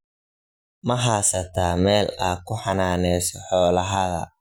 Maa haasatax meel aa kuxananeyso xolahadha.